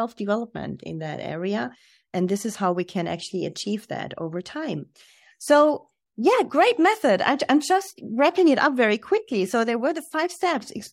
development in that area and this is how we can actually achieve that over time so yeah great method I, i'm just wrapping it up very quickly so there were the five steps